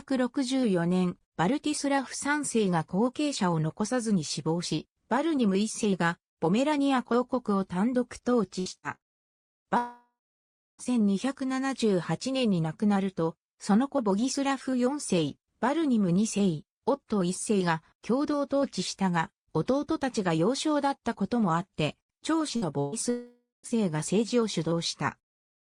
1264年、バルティスラフ3世が後継者を残さずに死亡し、バルニム1世がポメラニア公国を単独統治した。バ1278年に亡くなると、その子ボギスラフ四世、バルニム二世、オット一世が共同統治したが、弟たちが幼少だったこともあって、長子のボギス世が政治を主導した。